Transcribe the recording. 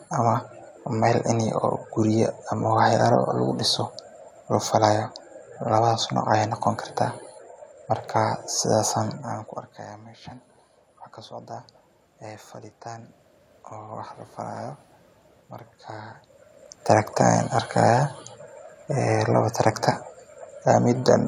ama meel in gurya lagu diso loo falaayo, waxaa kasocdaa falitaan, waxaan ku arkaaya laba